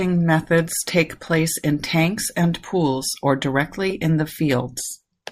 methods take place in tanks and pools, or directly in the fields.